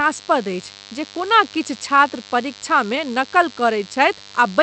घृणास्पद अछि जे कोना किछु छात्र परीक्षामे नकल करैत छथि आ